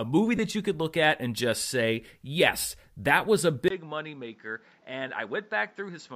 movie that you could look at and just say, yes, that was a big moneymaker. And I went back through his